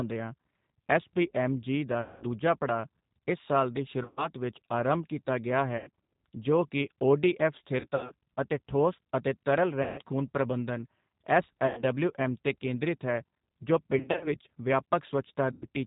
ਵਧਾਉਂਦਿਆਂ, SBM G ਦਾ ਦੂਜਾ ਪੜਾਅ ਇਸ ਸਾਲ ਦੀ ਸ਼ੁਰੂਆਤ ਵਿੱਚ ਅਰੰਭ ਕੀਤਾ ਗਿਆ ਹੈ, ਜੋ ਕਿ ਓਡੀਐਫ ਸਥਿਰਤਾ ਅਤੇ ਠੋਸ ਅਤੇ ਤਰਲ ਰਹਿੰਦ ਖੂੰਹਦ ਪ੍ਰਬੰਧਨ ਐਸਐਲਡਬਲਯੂਐਮ ਤੇ ਕੇਂਦ੍ਰਤ ਹੈ ਜੋ ਪਿੰਡਾਂ ਵਿੱਚ ਵਿਆਪਕ ਸਵੱਛਤਾ